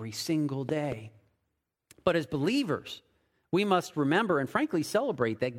single day. But as believers, we must remember and frankly celebrate that